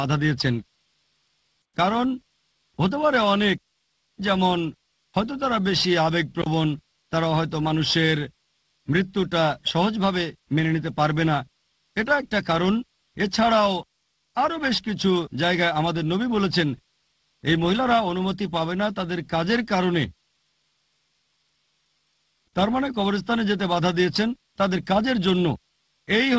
বাধা দিয়েছেন কারণ হতে পারে অনেক যেমন হয়তো তারা বেশি আবেগপ্রবণ তারা হয়তো মানুষের মৃত্যুটা সহজভাবে মেনে নিতে পারবে না এটা একটা কারণ এছাড়াও আরো বেশ কিছু জায়গায় আমাদের নবী বলেছেন এই মহিলারা অনুমতি পাবে না তাদের কাজের কারণে তার মানে কবরস্থানে যেতে বাধা দিয়েছেন তাদের কাজের জন্য এই